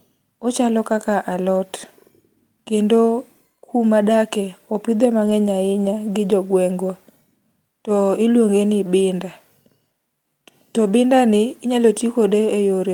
ochalo kaka alot, kendo kuma adake, opidhe mangény ahinya gi jo gweng'go. To iluonge ni binda. To binda ni inyalo ti kode e yore